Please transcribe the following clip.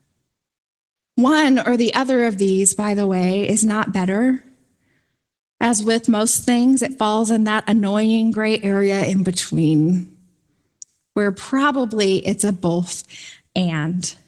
One or the other of these, by the way, is not better. As with most things, it falls in that annoying gray area in between, where probably it's a both and.